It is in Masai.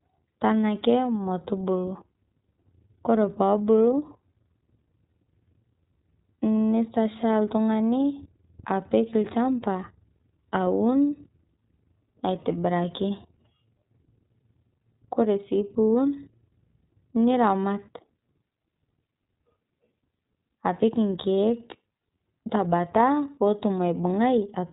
tanake motubuluu. Kore poo obuluu neseshaa ltung'ani apiik lchambaa auun aitibiraki. Kore sii puu uun niramaat apiik nkiek ta mbaata potuum aibung'aii